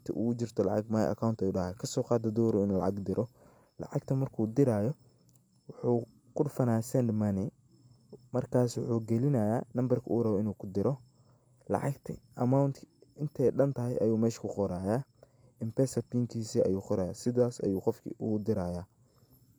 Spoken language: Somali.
inta ugu jirto lacag my account ayu dahaya, kasoqaad hadi uu rawo inu uu lacag diro, lacagta marku dirayoo wuxu kudufanaya send money markas wuxu galinaya nambarka uu raba inu kudiro lacagta amountka intay dantahay ayu mesha kuqorayaa Mpesa pinkisa ayu qorayaa sidhasi ayu qofki ugu dirayaa.